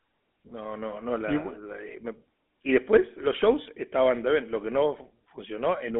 no, no, La, y, después los shows estaban Lo que no funcionó en